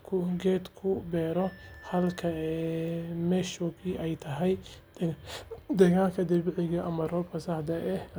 gedku beero halka meshu ki ey tahy degaanka dabiiciga ah ama roobka sahda ah